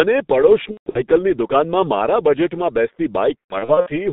મને પડોશની સાઇકલની દુકાનમાં મારા બજેટમાં બેસતી બાઇક મળવાથી